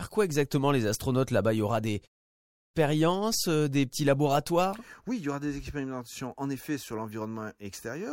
quoi exactement les astronautes là-bas Il y aura des, expériences, euh, des petits laboratoires Oui, il y aura des expérimentations en effet sur l'environnement extérieur,